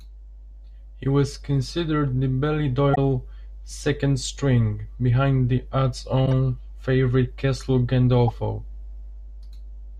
He was considered the Ballydoyle second string, behind the odds-on favourite Castle Gandolfo.